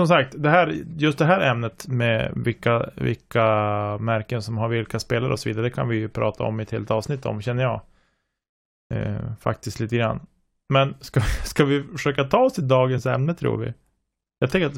som sagt, det här, just det här ämnet med vilka, vilka märken som har vilka spelare och så vidare, det kan vi ju prata om i ett helt avsnitt om känner jag. Eh, faktiskt lite grann. Men ska, ska vi försöka ta oss till dagens ämne tror vi? Jag tänker att